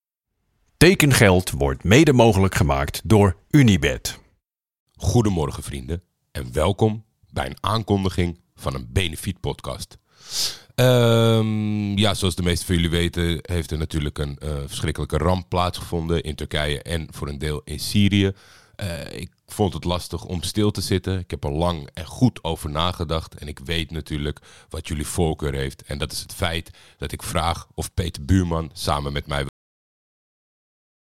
Tekengeld wordt mede mogelijk gemaakt door Unibed. Goedemorgen vrienden en welkom bij een aankondiging van een Benefiet podcast. Ehm, ja, zoals de meesten van jullie weten heeft er natuurlijk een eh, verschrikkelijke ramp plaatsgevonden in Turkije en voor een deel in Syrië. Eh, ik vond het lastig om stil te zitten. Ik heb er lang en goed over nagedacht. En ik weet natuurlijk wat jullie voorkeur heeft. En dat is het feit dat ik vraag of Peter Buurman samen met mij wil